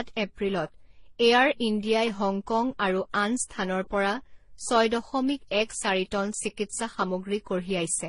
এপ্ৰিলত এয়াৰ ইণ্ডিয়াই হংকঙ আৰু আন স্থানৰ পৰা ছয় দশমিক এক চাৰি টন চিকিৎসা সামগ্ৰী কঢ়িয়াইছে।